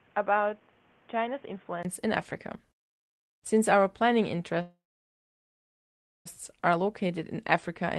about China's influence in Africa. Since our planning interests are located in Africa